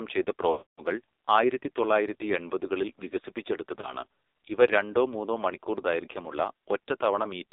ചെയ്ത പ്രോഗ്രാമുകൾ ആയിരത്തി തൊള്ളായിരത്തി എൺപതുകളിൽ വികസിപ്പിച്ചെടുത്തതാണ്, ഇവ രണ്ടോ മൂന്നോ മണിക്കൂർ ദൈർഘ്യമുള്ള ഒറ്റത്തവണ